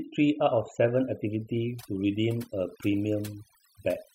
three out of seven activity to redeem a premium bag